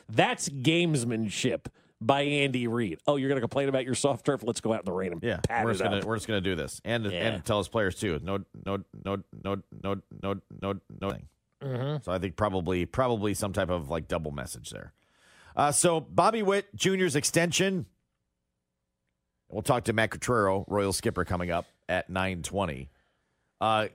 That's gamesmanship by Andy Reid. Oh, you're going to complain about your soft turf? Let's go out in the rain and yeah, we're just, gonna, we're just gonna do this and yeah. and tell his players too. No thing. Mm-hmm. So I think probably probably some type of like double message there. Uh, so Bobby Witt Jr.'s extension. We'll talk to Matt Quatraro, Royal skipper, coming up at nine twenty. Uh,